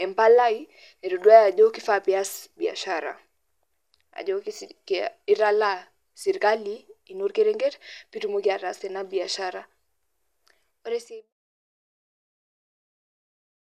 empalai naitoduaya ajo kifaa pias biashara. Ajo italaa sirkali ino orkerenket, pitumoki ataas biashara. Ore si ai bae, tenirara iltung'anak waare